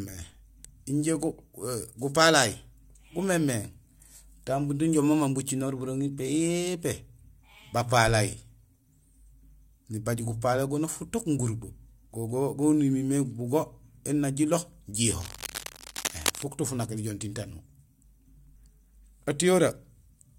mé injé gupalay gumémééŋ, kan budung joom mama bucinoor buroŋil pépé bapalay. Nibaaj gupalay goni futook gurubo go go nimimé bugo éli na jilo jiyuho fuk tufunak. Ēli jon tiin tanuur. Atiyoree